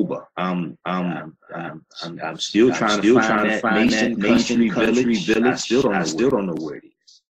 oba. Um, I'm, I'm, I'm still trying to find that nation, country, village. I still don't know where it is.